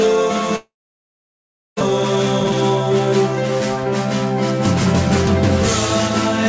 hope. Pride